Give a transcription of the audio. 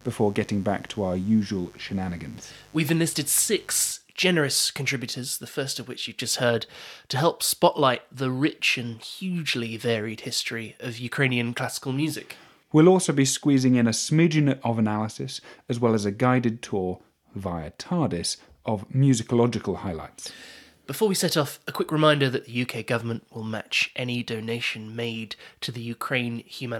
before getting back to our usual shenanigans. We've enlisted six generous contributors, the first of which you've just heard, to help spotlight the rich and hugely varied history of Ukrainian classical music. We'll also be squeezing in a smidgen of analysis, as well as a guided tour via TARDIS of musicological highlights. Before we set off, a quick reminder that the UK government will match any donation made to the Ukraine